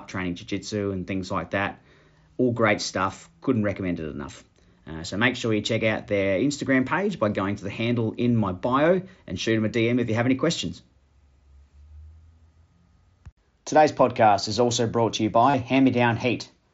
training jiu-jitsu and things like that. All great stuff. Couldn't recommend it enough. Uh, so make sure you check out their Instagram page by going to the handle in my bio and shoot them a DM if you have any questions. Today's podcast is also brought to you by Hand Me Down Heat.